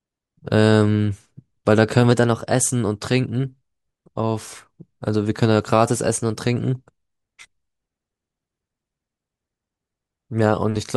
Ähm, weil da können wir dann auch essen und trinken auf, also wir können da gratis essen und trinken. Ja, und ich